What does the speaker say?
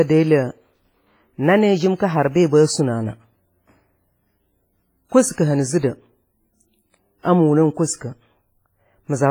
deleh nani jem kii har beaba sunnanaa kossiki hani zide ami wunnen kossike mii za